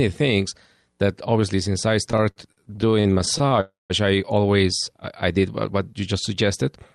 things that obviously since i started doing massage i always i, did what, you just suggested